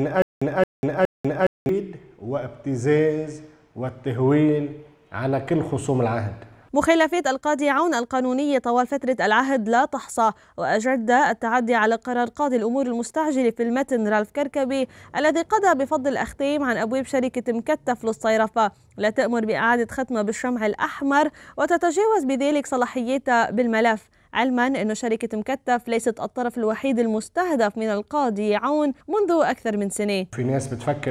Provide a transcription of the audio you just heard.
تهديد وابتزاز والتهويل على كل خصوم العهد مخالفات القاضي عون القانونية طوال فترة العهد لا تحصى وأجد التعدي على قرار قاضي الأمور المستعجلة في المتن رالف كركبي الذي قضى بفضل أختيم عن أبواب شركة مكتف للصيرفة لا تأمر بإعادة ختمة بالشمع الأحمر وتتجاوز بذلك صلاحيتها بالملف علما أن شركة مكتف ليست الطرف الوحيد المستهدف من القاضي عون منذ أكثر من سنة في ناس بتفكر